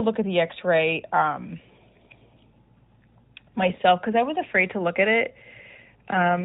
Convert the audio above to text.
look at the x ray um, myself because I was afraid to look at it. Um,